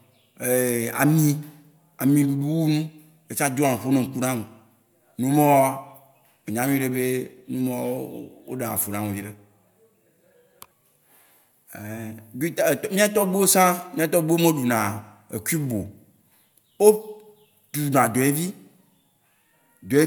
ami, ami ɖuɖu wu nu, yetsã do na nupo ne ŋku na ame. Numawóa, me nya nyuiɖe be numawó wó ɖe na fu na ame viɖe mía tɔgbui wó sã. mía tɔgbui wó me ɖuna kuibo. Wó ɖuna dewoɛvi. Dewoɛvi